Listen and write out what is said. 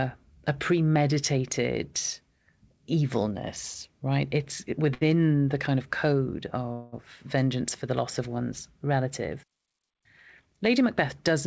a premeditated evilness, right? It's within the kind of code of vengeance for the loss of one's relative. Lady Macbeth doesn't